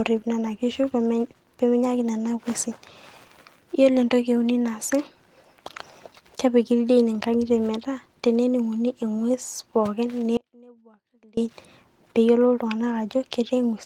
lorrip nena kishu pemenya ake nena ngwesin .yiolo entoki euni naasi kepiki ildieni nkangitie metaa teneninguni engwes pookin ildien peyiolou iltunganak ajo ketii engwes